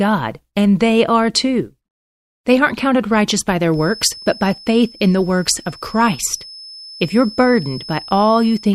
God, and they are too. They aren't counted righteous by their works, but by faith in the works of Christ. If you're burdened by all you think